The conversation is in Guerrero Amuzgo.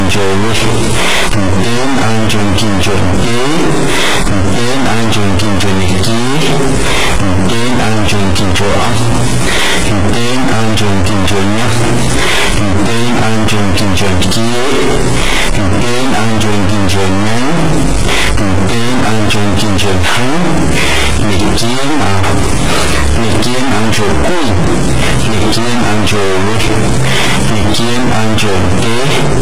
we, ndyeenꞌaaⁿnchonquincho ndyee, ndyeenꞌaaⁿnchonquincho ñequiee, ndyeenꞌaaⁿnchonquincho ꞌom, ndyeenꞌaaⁿnchonquincho yom, ndyeenꞌaaⁿnchonquincho ntquieeꞌ, ndyeenꞌaaⁿnchonquincho ñeeⁿ, ndyeenꞌaaⁿnchonquincho ñjeeⁿ, ñequieenꞌaaⁿ, ñequieenꞌaaⁿncho cwii, ñequieenꞌaaⁿncho we, ñequieenꞌaaⁿncho ndyee.